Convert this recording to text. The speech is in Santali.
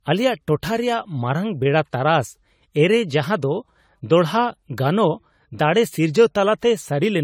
ᱟᱞᱮᱭᱟᱜ ᱴᱚᱴᱷᱟ ᱨᱮᱭᱟᱜ ᱢᱟᱨᱟᱝ ᱵᱮᱲᱟ ᱛᱟᱨᱟᱥ ᱮᱹᱨᱮ ᱡᱟᱦᱟᱸᱫᱚ ᱫᱚᱲᱦᱟ ᱜᱟᱱᱚᱜ ᱫᱟᱲᱮ ᱥᱤᱨᱡᱟᱹᱣ ᱛᱟᱞᱟᱛᱮ ᱥᱟᱹᱨᱤ